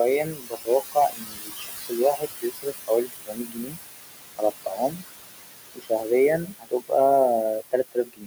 بتوقع إن الشخص الواحد بيصرف حوالي سبعومية جنيه على الطعام وشهريا هتوبقى تلت تلاف جنيه